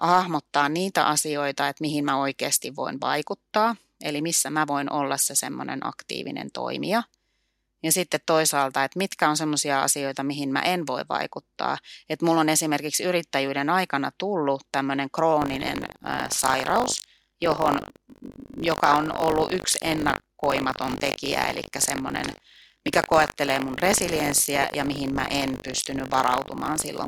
hahmottaa niitä asioita, että mihin mä oikeasti voin vaikuttaa, eli missä mä voin olla se semmoinen aktiivinen toimija. Ja sitten toisaalta, että mitkä on semmoisia asioita, mihin mä en voi vaikuttaa. Että mulla on esimerkiksi yrittäjyyden aikana tullut tämmöinen krooninen äh, sairaus, johon joka on ollut yksi ennakkoimaton tekijä, eli semmoinen, mikä koettelee mun resilienssiä ja mihin mä en pystynyt varautumaan silloin,